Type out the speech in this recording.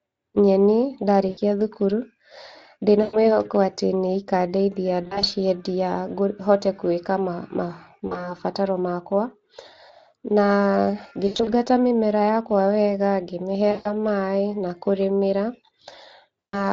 nyeni ndarĩkia thukuru ndĩna mwihoko atĩ nĩikandeithia ndaciendia ngũ hote gwĩka ma ma mabataro makwa, na ngĩtungata mĩmera yakwa wega, ngĩmĩheaga maĩ na kũrĩmĩra,